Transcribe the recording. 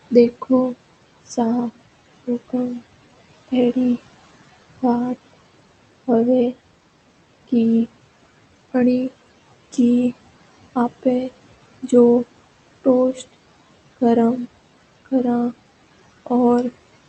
देखो सा हुकूम एडी बात हा का तोस हवा जका ना अपा